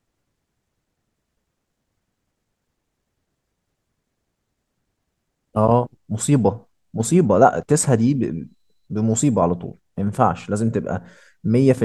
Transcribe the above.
اه مصيبة مصيبة لا تسهى دي ب- بمصيبة على طول ما ينفعش لازم تبقى مية في